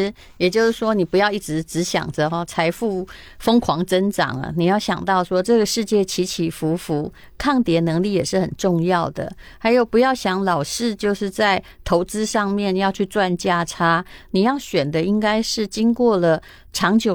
也就是说，你不要一直只想着哈财富疯狂增长了，你要想到说这个世界起起伏伏，抗跌能力也是很重要的。还有，不要想老是就是在投资上面要去赚价差，你要选的应该是经过了长久